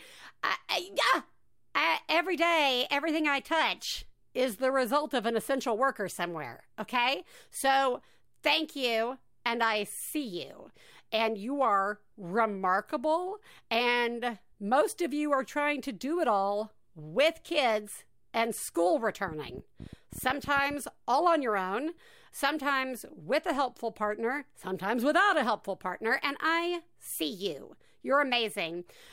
I, I, I, every day, everything I touch is the result of an essential worker somewhere. Okay. So thank you. And I see you. And you are remarkable. And most of you are trying to do it all with kids and school returning. Sometimes all on your own, sometimes with a helpful partner, sometimes without a helpful partner. And I see you. You're amazing.